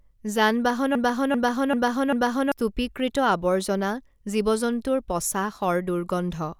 যান বাহনৰ স্তূপীকৃত আৱৰ্জনা জীৱ জন্তুৰ পচা শৰ দুৰ্গন্ধ